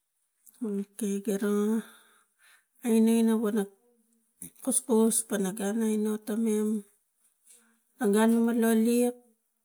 Okai garo aineng ina vara kuskus pana kaine not tamem a gun nu man la liak